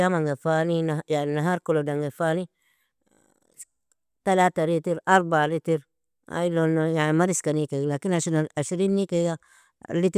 iyamanga fani, yani nahar kolodanga fani, تلاتة ليتر اربعة ليتر aylono yan mariska nikeage, lakin ashrin_ashrig nikeaga litir